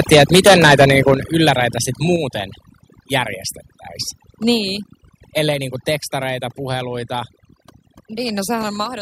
miettii, että miten näitä niin kun ylläreitä sitten muuten järjestettäisiin. Niin. Ellei niin kun tekstareita, puheluita. Niin, no sehän on mahdotonta.